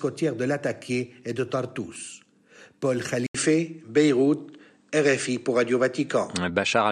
côtières de Latakia et de Tartous. Paul Khalife, Beyrouth, RFI pour Radio Vatican. Bachar